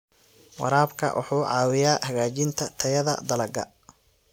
Waraabka wuxuu caawiyaa hagaajinta tayada dalagga.